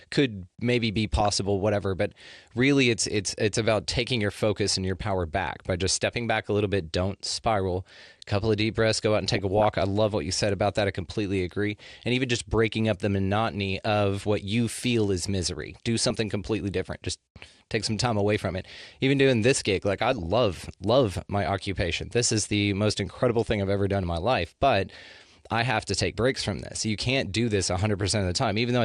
could maybe be possible, whatever. But really, it's it's it's about taking your focus and your power back by just stepping back a little bit. Don't spiral couple of deep breaths, go out and take a walk. I love what you said about that. I completely agree. And even just breaking up the monotony of what you feel is misery. Do something completely different. Just take some time away from it. Even doing this gig, like I love, love my occupation. This is the most incredible thing I've ever done in my life. But I have to take breaks from this. You can't do this 100% of the time. Even though I